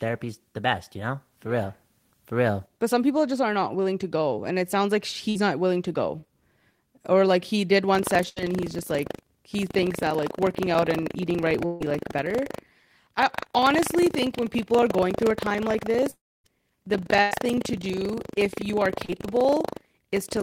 therapy's the best. You know for real, for real. But some people just are not willing to go, and it sounds like he's not willing to go, or like he did one session and he's just like he thinks that like working out and eating right will be like better. I honestly think when people are going through a time like this, the best thing to do if you are capable is to like